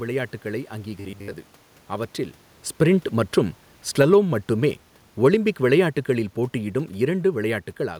விளையாட்டுகளை அங்கீகரிக்கிறது, அவற்றில் ஸ்ப்ரிண்ட் மற்றும் ஸ்லலோம் மட்டுமே ஒலிம்பிக் விளையாட்டுகளில் போட்டியிடும் இரண்டு விளையாட்டுகளாகும்.